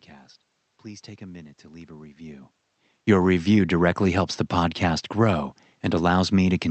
Podcast, please take a minute to leave a review. Your review directly helps the podcast grow and allows me to